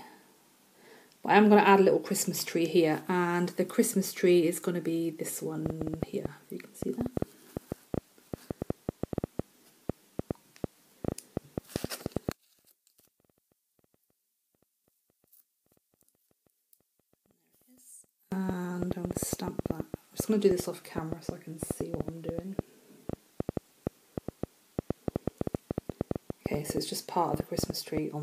But I am going to add a little Christmas tree here, and the Christmas tree is going to be this one here, if you can see that. there it is. And I'll stamp that. I'm just going to do this off camera so I can see what I'm doing. Okay, so it's just part of the Christmas tree on